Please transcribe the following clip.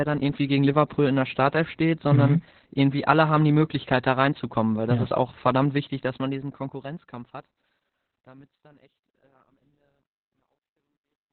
dann irgendwie gegen Liverpool in der Startelf steht, sondern mhm. irgendwie alle haben die Möglichkeit, da reinzukommen, weil das ja. ist auch verdammt wichtig, dass man diesen Konkurrenzkampf hat, damit es dann echt äh, am Ende eine Aufstellung wird, die